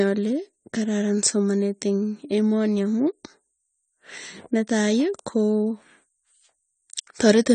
ale, kararan somanet eng emoni amu, ne tai i koo taretin